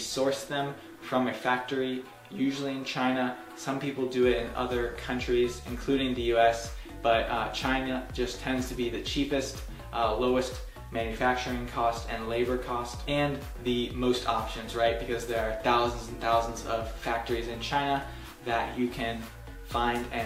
source them from a factory, usually in China. Some people do it in other countries, including the US, but uh, China just tends to be the cheapest, uh, lowest manufacturing cost and labor cost and the most options, right? Because there are thousands and thousands of factories in China that you can find and